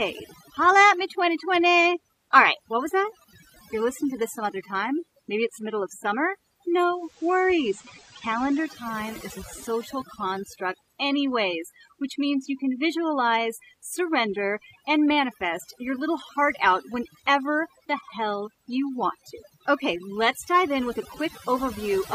Holla at me, 2020. All right, what was that? You're listening to this some other time? Maybe it's the middle of summer? No worries. Calendar time is a social construct, anyways, which means you can visualize, surrender, and manifest your little heart out whenever the hell you want to. Okay, let's dive in with a quick overview